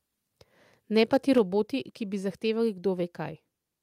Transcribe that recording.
Ne pa ti roboti, ki bi zahtevali kdo ve kaj.